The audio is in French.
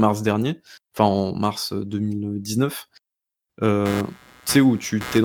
mars dernier, enfin, en mars, 2019, tu sais, où tu es